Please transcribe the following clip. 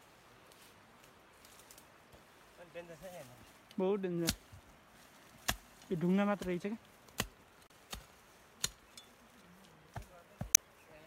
दिन्छ यो ढुङ्गा मात्र रहेछ क्या